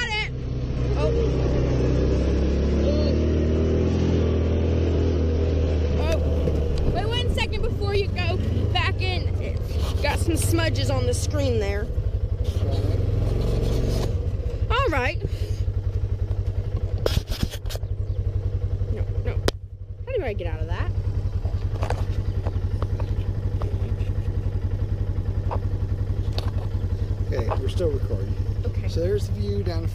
it! Oh. oh. Oh. Wait one second before you go back in. got some smudges on the screen there. All right. No, no. How do I get out of that? Okay, we're still recording. Okay. So there's the view down the